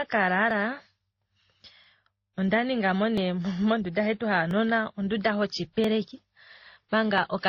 ndaka lala, onda ningamo ne ondunda haanona ondunda hotshipeleki, manga oka